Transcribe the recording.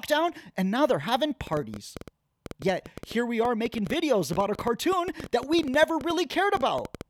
lockdown and now they're having parties. Yet here we are making videos about a cartoon that we never really cared about.